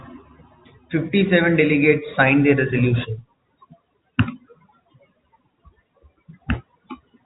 Fifty-seven delegates signed the resolution.